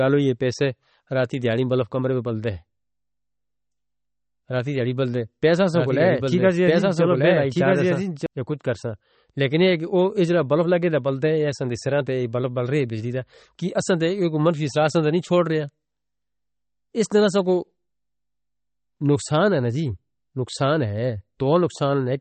گال ہو، اوہ پیسے راہیں دیہڑی بلب کمرے وچ بلدے ہیں۔ راہیں دیہڑی بلدے ہیں، پیسہ ساں کولوں ہے۔ ٹھیک ہے جی، ایسا چلو بے لائی چادہ ساں یا خود کرساں، لیکن اک اوہ اجھرا بلب لگدا بلدے ہیں یا ساڈے سراں تے بلب بل رہیا ہے بجلی دا، کہ اساں تے اک منفی اثرہ ساڈا نہیں چھٹ رہیا ہے۔ اس طرح ساں کو نقصان ہے نا جی، نقصان ہے۔ دو نقصان ہے: اک